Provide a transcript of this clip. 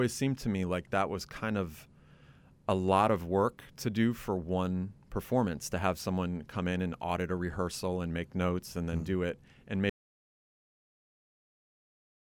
always seemed to me like that was kind of a lot of work to do for one performance to have someone come in and audit a rehearsal and make notes and then mm-hmm. do it and maybe